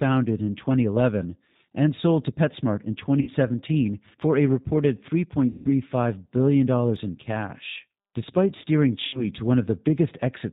founded in 2011 and sold to PetSmart in 2017 for a reported $3.35 billion in cash. Despite steering Chewy to one of the biggest exits